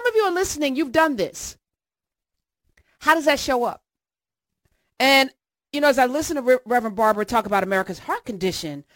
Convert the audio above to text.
of you are listening, you've done this. How does that show up? And, you know, as I listen to Re- Reverend Barber talk about America's heart condition,